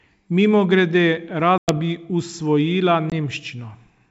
Mimogrede, rada bi usvojila nemščino.